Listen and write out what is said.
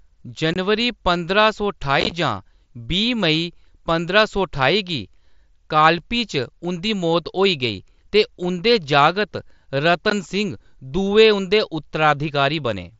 जनवरी पंदरां सौ ठाई जां बीह् मेई पंदरां सौ ठाई गी कालपी च उंʼदी मौत होई गेई, ते उंʼदे जागत रतन सिंह दुए उंʼदे उत्तराधिकारी बने।